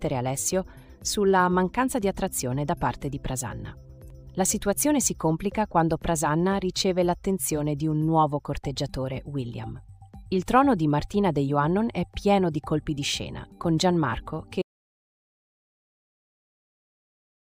Alessio sulla mancanza di attrazione da parte di Prasanna. La situazione si complica quando Prasanna riceve l'attenzione di un nuovo corteggiatore, William. Il trono di Martina De Ioannon è pieno di colpi di scena, con Gianmarco che